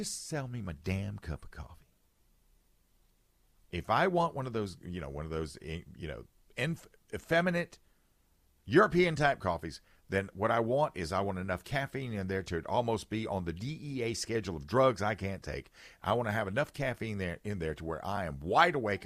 Just sell me my damn cup of coffee. If I want one of those, you know, one of those, eh, you know, inf- effeminate European type coffees, then what I want is I want enough caffeine in there to almost be on the DEA schedule of drugs I can't take. I want to have enough caffeine there in there to where I am wide awake